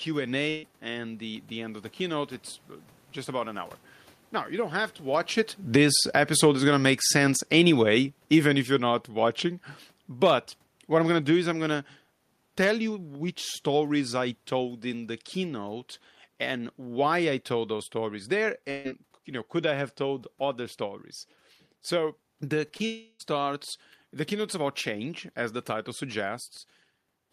q&a and the the end of the keynote it's uh, just about an hour now, you don't have to watch it. This episode is going to make sense anyway, even if you're not watching. But what I'm going to do is I'm going to tell you which stories I told in the keynote and why I told those stories there and you know could I have told other stories. So the keynote starts the keynote's about change as the title suggests.